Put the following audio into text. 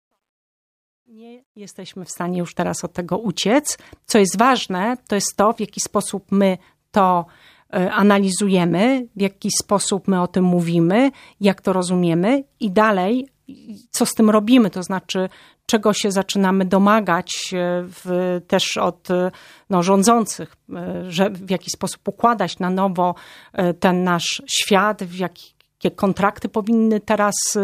stąd nie jesteśmy w stanie już teraz od tego uciec. Co jest ważne, to jest to, w jaki sposób my to y, analizujemy, w jaki sposób my o tym mówimy, jak to rozumiemy i dalej, co z tym robimy, to znaczy, czego się zaczynamy domagać y, w, też od no, rządzących, że w jaki sposób układać na nowo ten nasz świat, w jaki jakie kontrakty powinny teraz y,